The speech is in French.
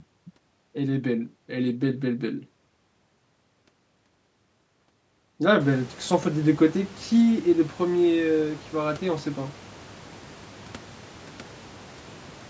Elle est belle. Elle est belle, belle, belle. Là, ben, sans faute des deux côtés, qui est le premier euh, qui va rater, on sait pas.